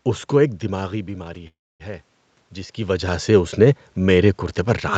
اس کو ایک دماغی بیماری ہے جس کی وجہ سے اس نے میرے کُرتے پر رال